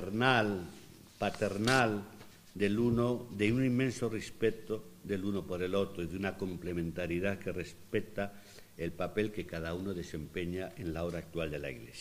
fraternal, paternal del uno, de un inmenso respeto del uno por el otro y de una complementariedad que respeta el papel que cada uno desempeña en la hora actual de la Iglesia.